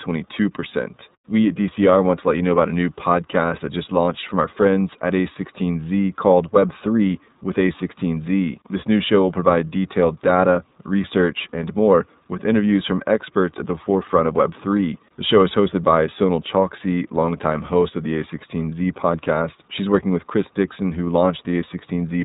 22%. We at DCR want to let you know about a new podcast that just launched from our friends at A16Z called Web3 with A16Z. This new show will provide detailed data, research, and more with interviews from experts at the forefront of Web3. The show is hosted by Sonal Chokshi, longtime host of the A16Z podcast. She's working with Chris Dixon, who launched the A16Z